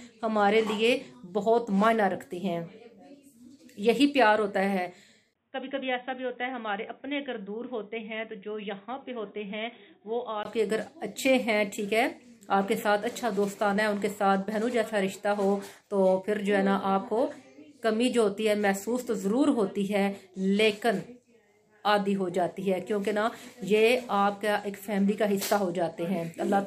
हमारे लिए बहुत मायना रखती हैं यही प्यार होता है कभी कभी ऐसा भी होता है हमारे अपने अगर दूर होते हैं तो जो यहाँ पे होते हैं वो आपके अगर अच्छे हैं ठीक है आपके साथ अच्छा दोस्ताना है उनके साथ बहनों जैसा रिश्ता हो तो फिर जो है ना आपको कमी जो होती है महसूस तो ज़रूर होती है लेकिन आदि हो जाती है क्योंकि ना ये आपका एक फैमिली का हिस्सा हो जाते हैं अल्लाह